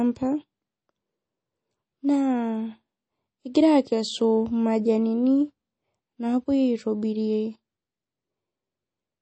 na egira akesu majanini napuoi aitobirie,